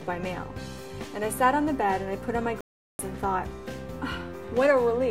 by mail. And I sat on the bed and I put on my and thought, oh, what a relief.